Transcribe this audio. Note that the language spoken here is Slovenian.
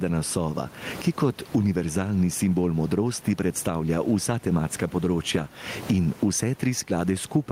sova, ki kot univerzalni simbol modrosti predstavlja vsa tematska področja in vse tri sklade skupaj.